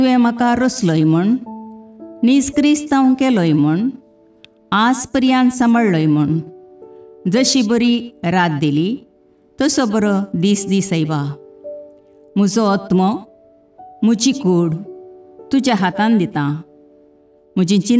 तुवें म्हाका रसलोय म्हूण निस्क्रिस्तांव केलोय म्हूण आज पर्यान सांबाळलोय म्हूण जशी बरी रात दिली तसो बरो दीस दी सैबा म्हजो अत्मो म्हजी कूड तुज्या हातान दितां म्हजीं